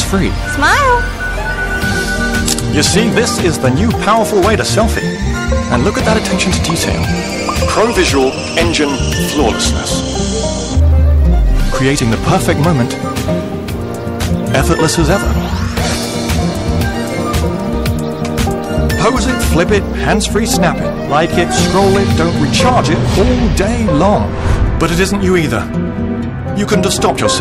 hands-free? Smile! You see, this is the new powerful way to selfie. And look at that attention to detail. Visual Engine Flawlessness. Creating the perfect moment effortless as ever. Pose it, flip it, hands-free snap it, like it, scroll it, don't recharge it all day long. But it isn't you either. You couldn't have stopped yourself